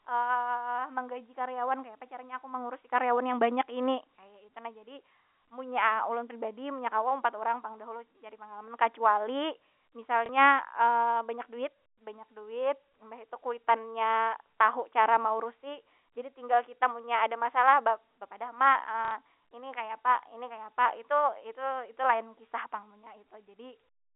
menggaji karyawan? Kayapa caranya aku mengurusi karyawan yang banyak ini? Kaya itu nah. Jadi, munnya ulun pribadi, munnya kawa umpat urang pang dahulu, cari pangalaman. Kacuali misalnya banyak duit, banyak duit, imbah itu kuitannya tahu cara maurusi. Jadi tinggal kita munnya ada masalah, ba- bapadah. Ma ini kayapa, ini kayapa? Itu- itu- itu lain kisah pang, munnya itu. Jadi